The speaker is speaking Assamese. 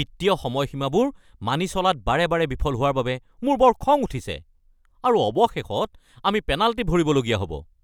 বিত্তীয় সময়সীমাবোৰ মানি চলাত বাৰে বাৰে বিফল হোৱাৰ বাবে মোৰ বৰ খং উঠিছে আৰু অৱশেষত আমি পেনাল্টি ভৰিবলগীয়া হ’ব।